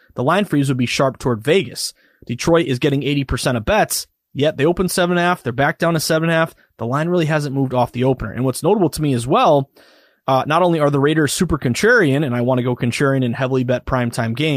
the line freeze would be sharp toward Vegas. Detroit is getting 80% of bets, yet they seven 7.5, they're back down to 7.5. The line really hasn't moved off the opener. And what's notable to me as well uh, not only are the Raiders super contrarian, and I want to go contrarian and heavily bet primetime games,